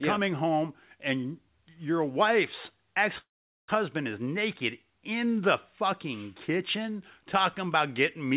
yeah. coming home and your wife's ex husband is naked in the fucking kitchen talking about getting